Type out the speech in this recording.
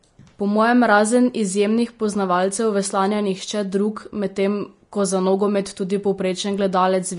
Po mojem razen izjemnih poznavalcev veslanja nihče drug, medtem ko za nogomet tudi povprečen gledalec